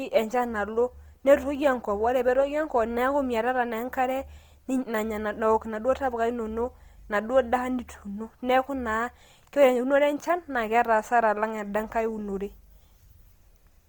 enchan alo netoyu enkop ore petoyu enkop neaku miatata naa enkare nanya naduo tapuka inonok naduo daa nituuno neaku naa eunoto enchan naa hasara alang endankai unore .